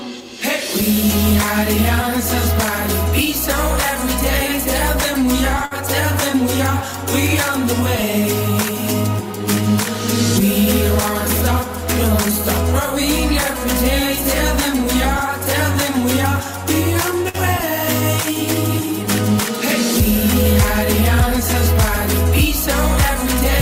Hey! We are the answers, by the peace of every day we on the way. We stop, don't stop growing every day. Tell them we are, tell them we are.